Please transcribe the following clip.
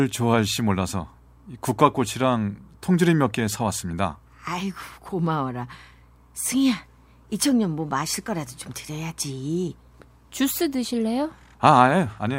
좋아할지 몰라서 국화꽃이랑 통조림 몇 개 사왔습니다. 아이고 고마워라. 승희야 이청년 뭐 마실 거라도 좀 드려야지. 주스 드실래요? 아 아니에요 아니에요